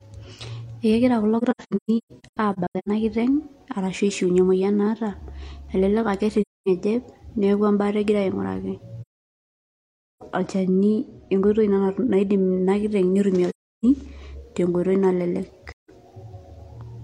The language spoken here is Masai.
Egira kulo kitarrini abak ena kiteng',arashu aishiunye emoyian naata, elelek ah kerrirri orng'ejep, neeku embaata egirai aing'uraki. olchani enkoitoi ina naidim ina kiteng' netumie tenkoitoi nalelek.